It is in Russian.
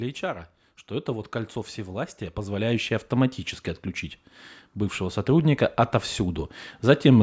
для HR, что это вот кольцо всевластия, позволяющее автоматически отключить бывшего сотрудника отовсюду. Затем мы